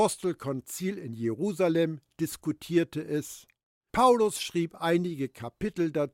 Apostelkonzil in Jerusalem diskutierte es, Paulus schrieb einige Kapitel